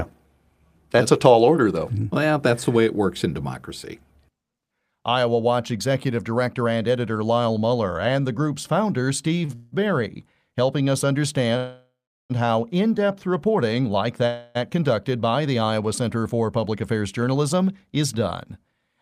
That's a tall order, though. Mm-hmm. Well, that's the way it works in democracy. Iowa Watch Executive Director and Editor Lyle Muller and the group's founder, Steve Berry helping us understand how in depth reporting like that conducted by the Iowa Center for Public Affairs Journalism is done.